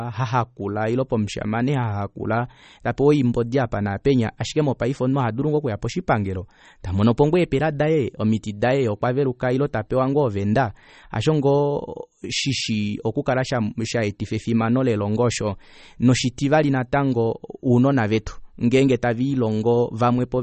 hahakukala ile pomushamene hahakula tapewa oimbodi apa naapenya ashike mopaife omunhu ohadulu ngoo okuya koshipangelo tamonopo ngoo epela daye omiti daye yee okwa veluka ile tapewa ngoo ovenda asho ngoo shishi okukala sha shaetifa efimano lelongo osho noshitivali natango ounona vetu ngeenge taviilongo vamwepo